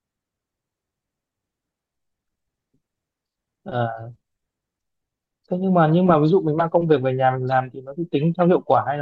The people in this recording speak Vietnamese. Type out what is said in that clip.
À, thế nhưng mà nhưng mà ví dụ mình mang công việc về nhà mình làm thì nó sẽ tính theo hiệu quả hay